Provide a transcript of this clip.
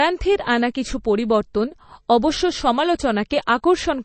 কারান্থের আনা কিছু পরিবর্তন অবশ্য সমালোচনাকে আকর্ষণ